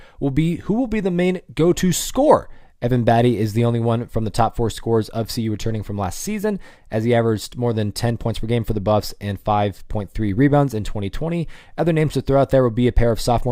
will be who will be the main go to scorer Evan Battey is the only one from the top four scores of CU returning from last season, as he averaged more than 10 points per game for the Buffs and 5.3 rebounds in 2020. Other names to throw out there would be a pair of sophomores